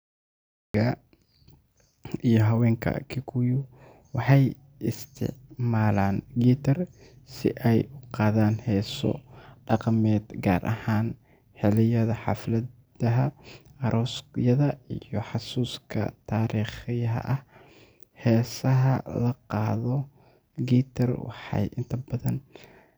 Ragga iyo haweenka Kikuyu waxay isticmaalaan guitar si ay u qaadaan heeso dhaqameed, gaar ahaan xilliyada xafladaha, aroosyada iyo xusaska taariikhiga ah. Heesaha lagu qaado guitar waxay inta badan